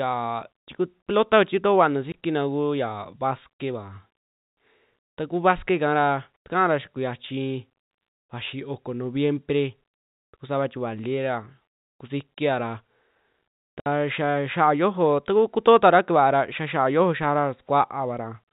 tiiku, pelota kutoo vaana kusikina ku yaa basquetva, ta kuu vaquet kara xikaara yaa kuyachii vaxii oko noviembre tukuu savaa tie valii ra kusikiaara, taxa xaa xiojo ta kuu kutoo takura kevaara xia xa'a xiojo kiyara sukuaavara,